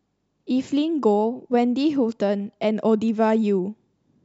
Evelyn Goh Wendy Hutton and Ovidia Yu